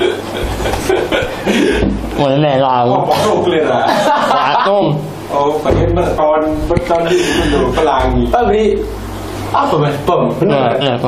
Mulai lah. Oh, nuklir lah. Patung. Oh, bercon, mercon, mercon itu pelangi. Pabrik apa mas bom benar benar ya?